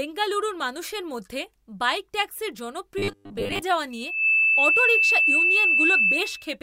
বেঙ্গালুরুর মানুষের মধ্যে বাইক ট্যাক্সির জনপ্রিয়তা বেড়ে যাওয়া নিয়ে অটো রিকশা ইউনিয়নগুলো বেশ ক্ষেপে